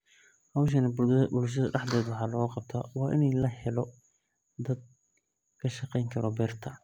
Hoshani bulshaada daxdedha waxaa loga qabtaa wa in lahelo dad kashaqeyni karo waxee